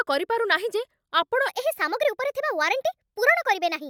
କରିପାରୁ ନାହିଁ ଯେ ଆପଣ ଏହି ସାମଗ୍ରୀ ଉପରେ ଥିବା ୱାରେଣ୍ଟି ପୂରଣ କରିବେ ନାହିଁ।